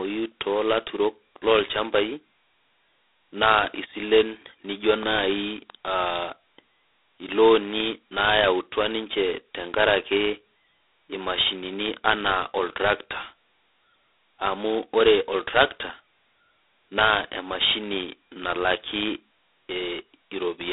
toolaturok loolchamapi ,naa isilen naijo nayautua ninche tenkaraki imashinini ena oltracta. amu ore oltracta naa emashini nalaki ropiyiani